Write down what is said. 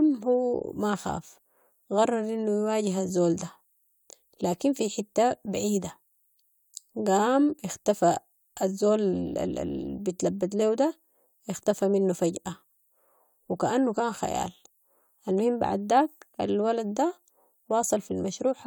هو ما خاف قرر انو يواجه الزول ده لكن في حتة بعيدة قام اختفى الزول - بتلبد ليهو ده اختفى منو فجاة و كانو كان خيال، المهم بعداك الولد ده واصل في المشروع